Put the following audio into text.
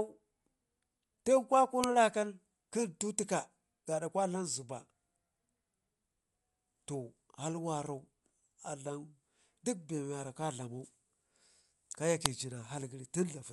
tunkwanu rakan kə lntu tikka gaada kwa dlam ziɓa, to halwarau a dlam dik be miware ka dlamau ka ye kəncina hal gəri tunda